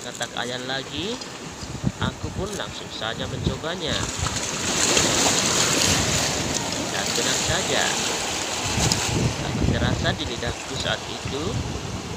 tak ayal lagi, aku pun langsung saja mencobanya. Dan senang saja, aku terasa di lidahku saat itu,